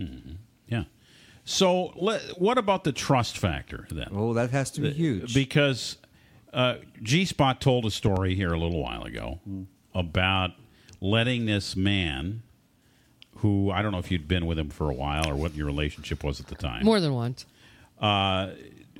Mm-hmm. Yeah. So, what about the trust factor then? Oh, that has to be huge because uh, G Spot told a story here a little while ago mm. about letting this man who I don't know if you'd been with him for a while or what your relationship was at the time. More than once. Uh,